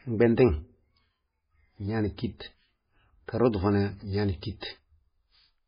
Nɓenteŋ, nñaani ggít, garot fana nñaani ggít.